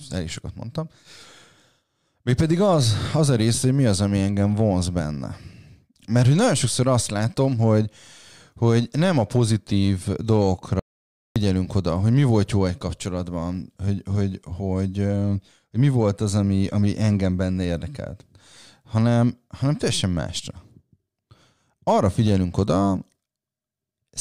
ezt elég sokat mondtam, pedig az, az a rész, hogy mi az, ami engem vonz benne. Mert hogy nagyon sokszor azt látom, hogy, hogy nem a pozitív dolgokra figyelünk oda, hogy mi volt jó egy kapcsolatban, hogy, hogy, hogy, hogy mi volt az, ami, ami engem benne érdekelt, hanem, hanem teljesen másra. Arra figyelünk oda,